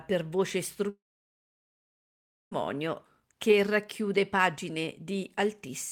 per voce e strumenti. patrimonio che racchiude pagine di altissimo